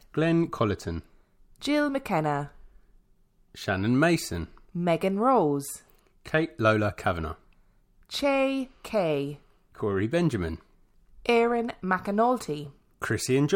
Glenn Colleton, Jill McKenna, Shannon Mason, Megan Rose, Kate Lola Kavanagh, Che K, Corey Benjamin, Aaron McAnulty, Chrissy and